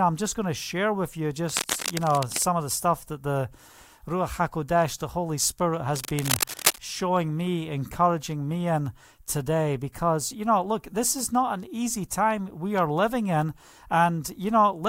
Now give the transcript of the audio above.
I'm just going to share with you just, you know, some of the stuff that the Ruach HaKodesh, the Holy Spirit, has been showing me, encouraging me in today. Because, you know, look, this is not an easy time we are living in. And, you know,